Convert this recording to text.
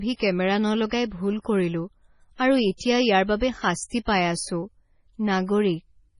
TV camera নলগাই ভুল কৰিলোঁ আৰু এতিয়া ইয়াৰ বাবে শাস্তি পাই আছোঁ। নাগৰিক